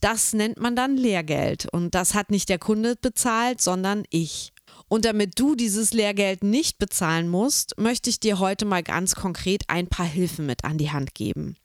das nennt man dann Lehrgeld. Und das hat nicht der Kunde bezahlt, sondern ich. Und damit du dieses Lehrgeld nicht bezahlen musst, möchte ich dir heute mal ganz konkret ein paar Hilfen mit an die Hand geben.